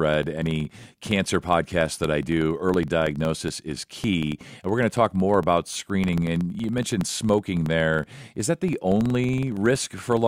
thread. Any cancer podcast that I do, early diagnosis is key. And we're going to talk more about screening. And you mentioned smoking there. Is that the only risk for